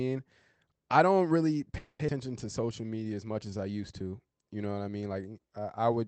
mean? I don't really pay attention to social media as much as I used to. You know what I mean? Like I, I would